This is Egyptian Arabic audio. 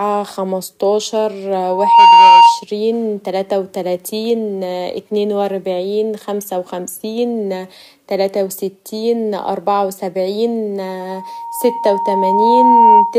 خمستاشر واحد و عشرين تلاته و تلاتين اتنين و أربعين خمسه وخمسين تلاته و ستين اربعه و سبعين سته و تمانين